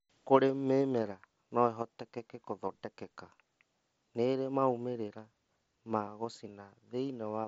kũrĩ mĩmera noĩhotekeke gũthondekeka, nĩrĩ maumĩrĩra ma gũcina thĩinĩ wa